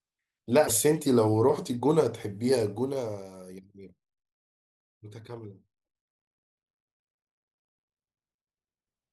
لا بس انت لو رحت الجونة هتحبيها الجونة يعني متكاملة